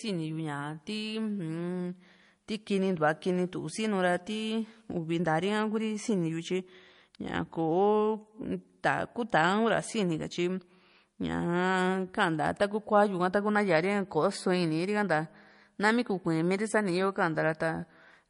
sini yu ñaa ti u-m tikinintuva kinitu sinu ra ti uvi ntari kla Kuri sini yu tyi ña kò´o ta ta ku tá´a ka kura sini ka tyi ñaa kaa´nta taku kua´yu ka taku na yaap ri ka ra koo´so in niiri ka nta nam,i kukui´mi ri sa niiyo ri ka´nta ra